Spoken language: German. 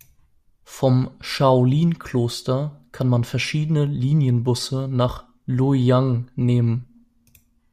Vom Shaolin-Kloster kann man verschiedene Linienbusse nach Luoyang nehmen.